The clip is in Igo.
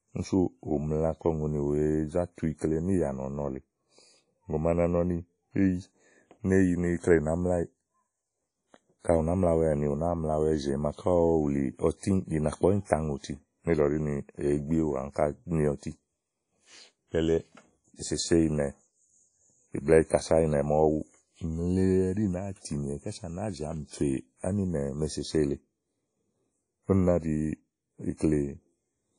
úni súù, ú mla kɔ ùŋonì wèe zá tu ikle níì yà nɔ̀nɔ lèe. ùŋò màa na nɔ ni éyi ni ikle nàá mlaéyi. kayi ù nàá mlawɛ ɛ̀mi, ù nàáa mlawɛ ìzè màaké ɔwɔ wùlì ɔtí, ìnàkpɔ̀ íìntã ŋòti níìlɔ ɖi ni èé gbi éwu àá áŋka ni ɔtí, kele èsèse ìnɛ̀ ìkàsa ìnɛ̀ màa ɔwɔ wu ùŋle ɛɖí nàáa tìnìwɛ̀ kása à náa zi ami fè áninɛ màa èsèse lèe. úni ná ɖi íklee.